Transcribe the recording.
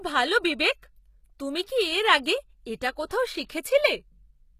ভালো বিবেক! তুমি কি এর আগে এটা কোথাও শিখেছিলে?